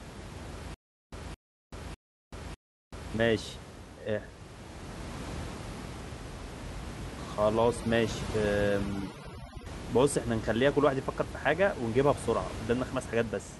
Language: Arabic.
ماشي آه، خلاص ماشي آم، بص احنا نخليها كل واحد يفكر في حاجة ونجيبها بسرعة قدامنا خمس حاجات بس